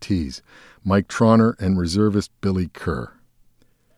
amputees, Mike Trauner and reservist Billy Kerr.